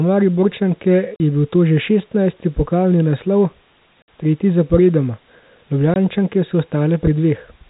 Mariborčanke je bil to že šestnajsti pokalni naslov, tretji zaporedoma, Ljubljančanke so ostale pri dveh.